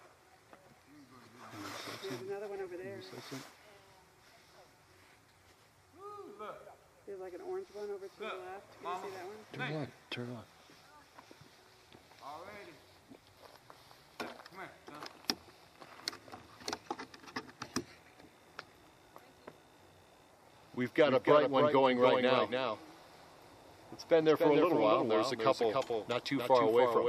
another one over there. There's like an orange one over to the left. Can you see that one? Turn on. Turn on. Come here, son. We've got a bright one going right now. It's been there for a little while, and there's a couple not too far away from